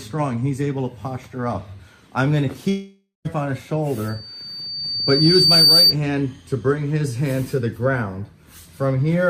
strong. He's able to posture up. I'm gonna keep grip on his shoulder, but use my right hand to bring his hand to the ground. From here,